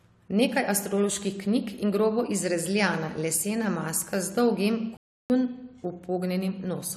Nekaj astroloških knjig in grobo izrezljana lesena maska z dolgim, kljun upognjenim nosom.